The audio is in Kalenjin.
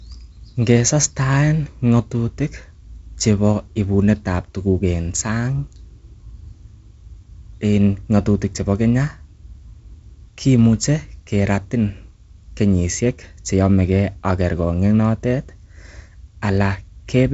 Ngesastaen ng'atutik chebo ibunet ab tuguk en sang en ngatutik chebo Kenya kimuche keratin kenyishek che yomege ak kerkonnget notet ana kebirin